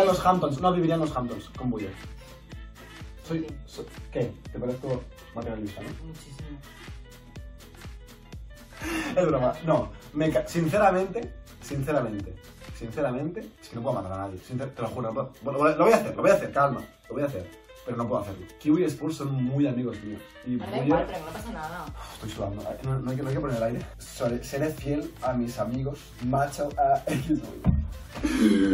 en los Hamptons. No, viviría en los Hamptons, con Buller. Soy, ¿Qué? Te parezco materialista, ¿no? Muchísimo. Es broma. No, me sinceramente, sinceramente, sinceramente, es que no puedo matar a nadie. te lo juro, no puedo- lo voy a hacer, lo voy a hacer, calma, lo voy a hacer. Pero no puedo hacerlo. Kiwi y Spurs son muy amigos míos. Y pero no pasa nada. Estoy sudando. Eh, no, hay, que- poner el aire. Seré, fiel a mis amigos. Macho a X.